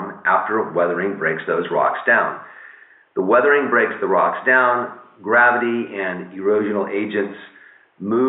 after weathering breaks those rocks down. The weathering breaks the rocks down, gravity and erosional agents move